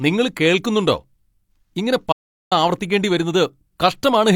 നിങ്ങള് കേൾക്കുന്നുണ്ടോ? ഇങ്ങനെ ആവർത്തിക്കേണ്ടി വരുന്നത് കഷ്ടമാണ്